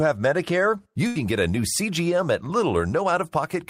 have Medicare, you can get a new CGM at little or no out of pocket